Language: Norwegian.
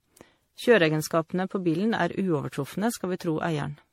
Kjøreegenskapene på bilen er uovertrufne, skal vi tro eieren.